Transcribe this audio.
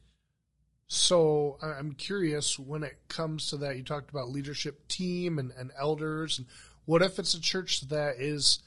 So I'm curious when it comes to that, you talked about leadership team and, and elders. And what if it's a church that is